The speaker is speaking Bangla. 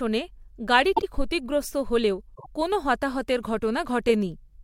গাড়িটি ক্ষতিগ্রস্ত হলেও কোনো হতাহতের ঘটনা ঘটেনি।